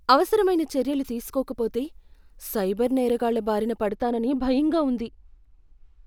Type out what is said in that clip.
అవసరమైన చర్యలు తీసుకోకపోతే, సైబర్ నేరగాళ్ల బారిన పడతానని భయంగా ఉంది.